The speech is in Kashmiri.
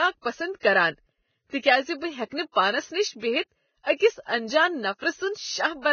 پسند کران تکیاز بہٕ ہٮ۪کہٕ نہٕ پانس نِش بِہِتھ أکس انجان نفر سٖند شاہ